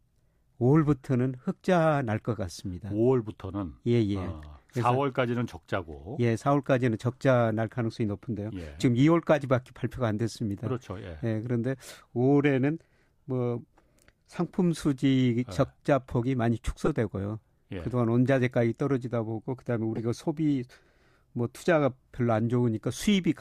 5월부터는 음. 흑자 날 것 같습니다. 5월부터는 예, 예. 아, 4월까지는 적자고. 예, 4월까지는 적자 날 가능성이 높은데요. 예. 지금 2월까지밖에 발표가 안 됐습니다. 그렇죠. 예. 예 그런데 올해는뭐 상품 수지 예. 적자 폭이 많이 축소되고요. 예. 그동안 원자재 가격이 떨어지다 보고 그다음에 우리가 소비 뭐 투자가 별로 안 좋으니까 수입이